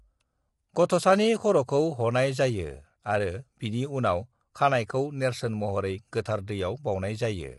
गथ'सानि ख'र'खौ ह'नाय जायो आरो बिनि उनाव खानायखौ नेरसोन महरै गोथार दैआव बाउनाय जायो।